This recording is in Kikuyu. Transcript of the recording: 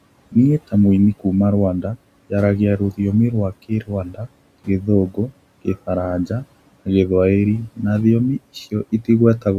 Niĩ ta mũini wa kuuma Rwanda, njaragia rũthiomi rwa Kinyarwanda, Gĩthũngũ, Kĩfaranja na Gĩthwaĩri na thiomi icio itigwetagwo